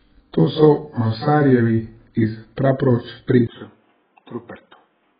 To so Mavsarjevi iz Praproč pri Šentrupertu.